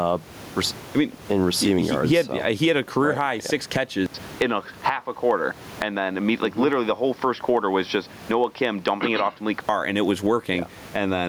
uh, I mean, in receiving he, yards, he had so. he had a career right, high yeah. six catches in a half a quarter, and then like mm-hmm. literally, the whole first quarter was just Noah Kim dumping it off to Maliq Carr, and it was working. Yeah. And then